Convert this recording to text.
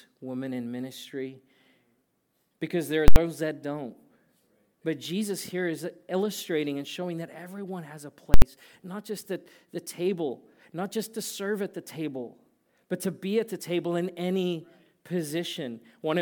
women in ministry because there are those that don't. But Jesus here is illustrating and showing that everyone has a place, not just at the table, not just to serve at the table, but to be at the table in any position. One